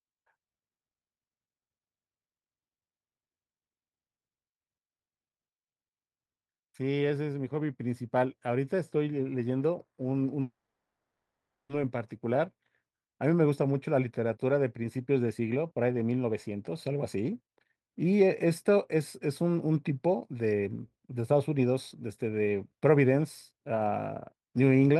Sí, ese es mi hobby principal. Ahorita estoy le- leyendo un, uno en particular. A mí me gusta mucho la literatura de principios de siglo, por ahí de 1900, algo así. Y eh, esto es, es un, un tipo de, de Estados Unidos, desde de Providence, ah, New England,